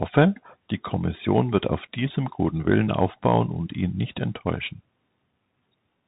hoffe, die Kommission wird auf diesem guten Willen aufbauen und ihn nicht enttäuschen.